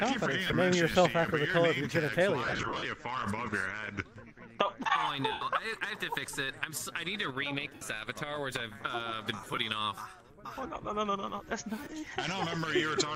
confidence to name yourself after the color of your genitalia. Is really far above your head. Oh, I know. I, I have to fix it. I'm. So, I need to remake this avatar, which I've uh, been putting off. Oh, no, no, no, no, no, no, that's not it. I don't remember you were talking